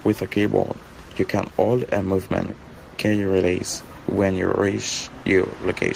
with a keyboard you can hold a movement key and release when you reach your location.